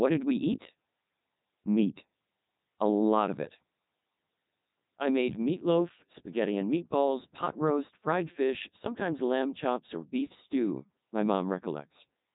what did we eat? Meat. A lot of it. I made meatloaf, spaghetti and meatballs, pot roast, fried fish, sometimes lamb chops or beef stew, my mom recollects.